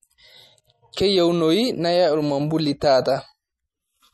kaayieunoyu naya ormambuli taata